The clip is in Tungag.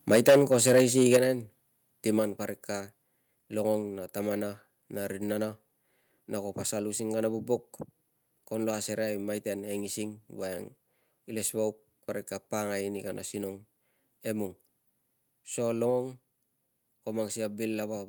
Maiten ko serei si igenen ti man parik ka longong na tamana na ri nana na ko pasal using kana vubuk konlo asereai maiten e ngising woiang ilesvauk parik ka pakangai ni kana sinong emung. So longong ko mang sikei a bil lava